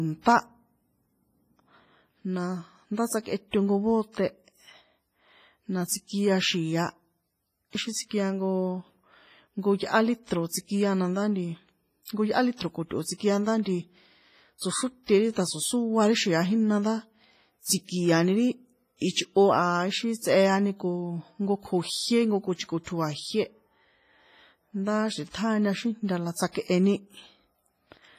tso̱nṭá, na ndá tsjakꞌeto nko bóté, na tsikia xi̱a, íxin tsikia nko yꞌá litro tsikia nanda nti nko yꞌá litro tsikia nandá nti tsoxróte ta̱ tso̱xóa ri xi̱a jína ndá tsi̱ki̱ani ri ichꞌo a íxi tsꞌeani ko nko kjo jié, nko kochiko tjo̱a̱ jié, ndá, xi tꞌiṭjaña xíjnta la tsjakꞌeni,